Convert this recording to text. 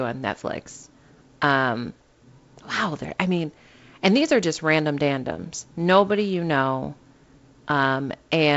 on Netflix. Um, wow, there. I mean, and these are just random dandums. Nobody you know, um, and